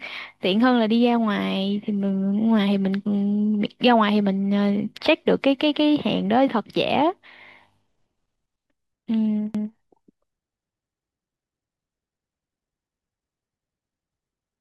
tiện hơn là đi ra ngoài thì mình ngoài thì mình ra ngoài thì mình ờ, check được cái cái cái hàng đó thật giả ừ